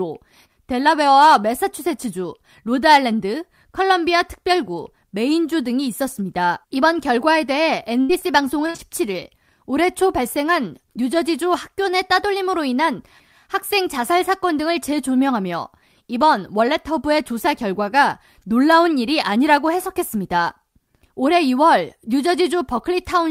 주로 델라베어와메사추세츠주 로드아일랜드, 컬럼비아 특별구, 메인주 등이 있었습니다. 이번 결과에 대해 NBC 방송은 17일 올해 초 발생한 뉴저지주 학교 내 따돌림으로 인한 학생 자살 사건 등을 재조명하며 이번 월레터브의 조사 결과가 놀라운 일이 아니라고 해석했습니다. 올해 2월 뉴저지주 버클리